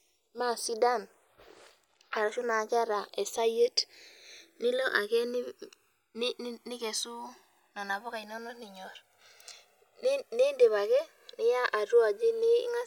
mee sidan ashu keeta esayiet nilo ake nikesu ena enono ning'or nidip ake Niya atuaji ningas